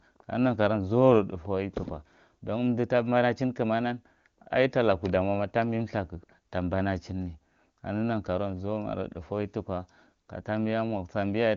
kaneghi nan karawan zurou thù fawai tuko dan umdi ta banachin kumanan aitalaku damo ma tabi thù tabana chinne kaneghi nan karouwan zaumarou thùfawai thùko ka tabi a mo san biyaye